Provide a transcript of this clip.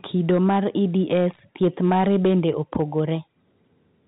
kido mar EDS, thieth mare bende opogore.